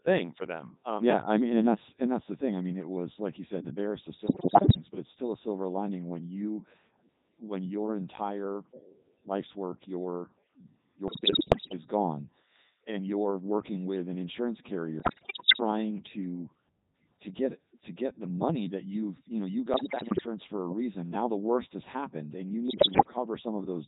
thing for them um, yeah i mean and that's and that's the thing i mean it was like you said the barest of silver linings but it's still a silver lining when you when your entire life's work your your business is gone and you're working with an insurance carrier trying to to get to get the money that you've you know you got that insurance for a reason now the worst has happened and you need to yep. recover some of those